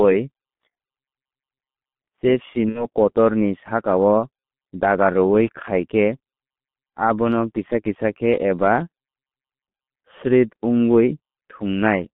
rwwi chasi kotor ni sakao dagaroui khai khe abo no kisa kisa khe eba shred wngwi thwngnai.